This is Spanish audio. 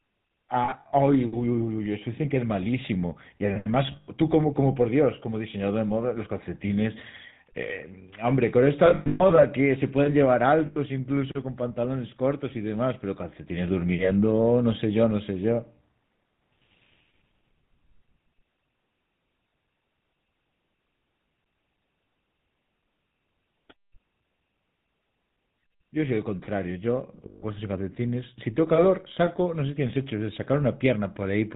Ah, uy, uy, uy, uy, uy, eso dicen que es malísimo. Y además, como, tú como, como por Dios, como diseñador de moda, los calcetines, eh, hombre, con esto tan de moda que se pueden llevar altos, incluso con pantalones cortos y demás, pero calcetines durmiendo, no sé yo, no sé yo. Yo soy el contrario, yo acuesto sin calcetines. Si tengo calor, saco, no sé si tienes hecho, es de sacar una pierna por ahí, por